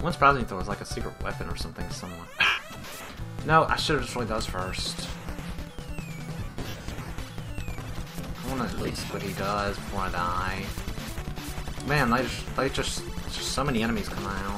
One surprising there was like a secret weapon or something somewhere. no, I should have destroyed those first. I wanna at least see what he does before I die. Man, they just they just just so many enemies come out